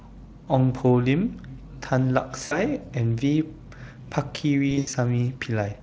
Ong Poh Lim Tan Lark Sye and V Pakirisamy Pillai